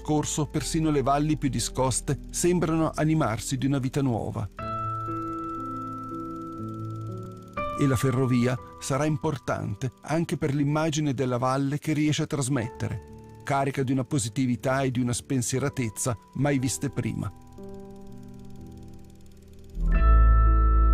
scorso persino le valli più discoste sembrano animarsi di una vita nuova. E la ferrovia sarà importante anche per l'immagine della valle che riesce a trasmettere, carica di una positività e di una spensieratezza mai viste prima.